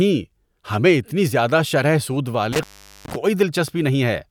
ہمیں اتنی زیادہ شرح سود والے کوئی دلچسپی نہیں ہے۔